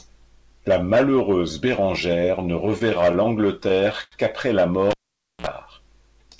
La malheureuse Bérengère ne reverra l’Angleterre qu’après la mort Richard.